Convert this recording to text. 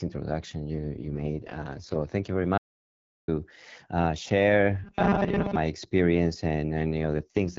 introduction you you made. Uh, so thank you very much. to uh, share, uh, you know, my experience and and you the things that